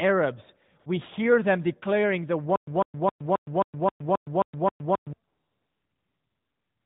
Arabs, we hear them declaring the wonders